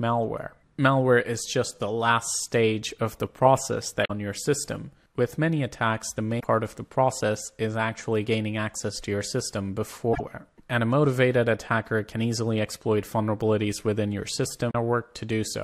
malware. Malware is just the last stage of the process that on your system. With many attacks, the main part of the process is actually gaining access to your system before malware and a motivated attacker can easily exploit vulnerabilities within your system network to do so.